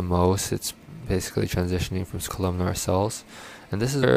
most. It's basically transitioning from columnar cells. And this is where